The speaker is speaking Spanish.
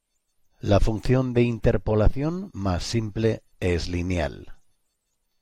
La función de interpolación más simple es lineal.